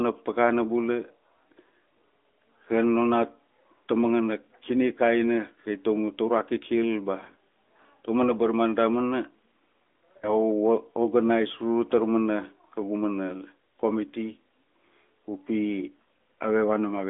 pakana bula, kan ona tamangana kini kaina kai taurua ba taumana barmana damana, iau oga, oganais rurut taraumana kaugu mana komiti, upi ave vana ma ave